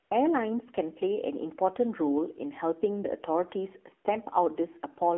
airlines can play an important role in helping the authorities stamp out this appalling